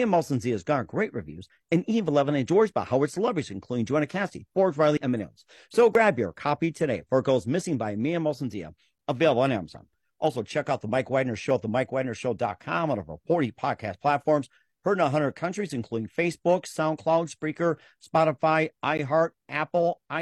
Molson-Z has garnered great reviews, and Eve 11 endorsed by Howard celebrities, including Joanna Cassidy, Forbes Riley, and many So grab your copy today for Goes Missing by Mia Molson-Z, available on Amazon. Also, check out the Mike Wagner Show at the themikewagnershow.com on over 40 podcast platforms. Heard in 100 countries, including Facebook, SoundCloud, Spreaker, Spotify, iHeart, Apple,